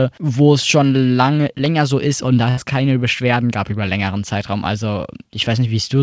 wo es schon lange, länger so ist und da es keine Beschwerden gab über längeren Zeitraum. Also ich weiß nicht, wie du,